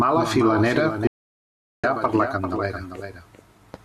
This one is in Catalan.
La mala filanera vetllar per la Candelera.